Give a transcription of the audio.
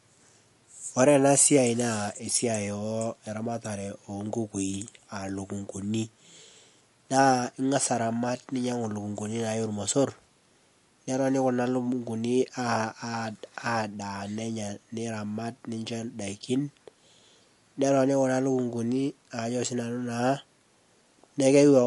Ore ena siai naa esiai eramatare onkukui aa lukunkuni. Ingas ainyangu niramat lukunkuni naaiyu ormosor, neitoni kuna lukunkuni adaa niramat nicho ndaikin. Netoni kuna lukunkuni neeku keyieu ake